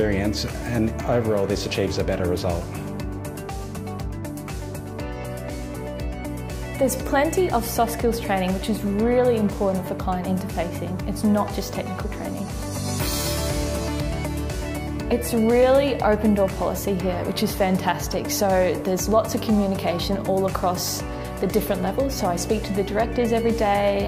experience, and overall, this achieves a better result. There's plenty of soft skills training, which is really important for client interfacing. It's not just technical training. It's really open door policy here, which is fantastic. So there's lots of communication all across the different levels. So I speak to the directors every day